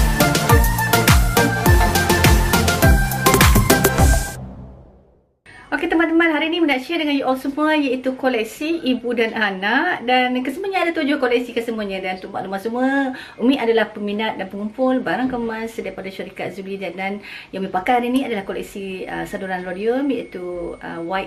nak share dengan you all semua iaitu koleksi ibu dan anak dan kesemuanya ada tujuh koleksi kesemuanya dan untuk maklumat semua Umi adalah peminat dan pengumpul barang kemas daripada syarikat Zubli dan, dan yang Umi pakai hari ni adalah koleksi uh, saduran rhodium iaitu uh, white